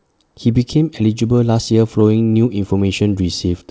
he became eligible last year following new information received